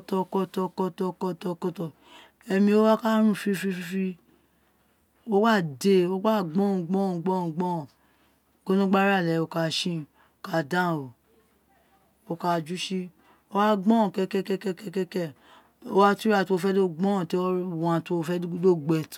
emi wé wa ka run firifiri firi wo gba déè o gba gbọrọn gboron gboron o winọrọn gba ré ale rẹn wo ka sọn wo ka dangho wo ka ju si o ma gboron kekekẹkẹ o wa to ira ti wo fẹ di o gbọron to uwan ti uwo fẹ di o gbe